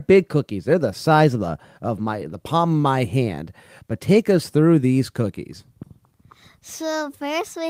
big cookies. They're the size of the of my the palm of my hand. But take us through these cookies. So first we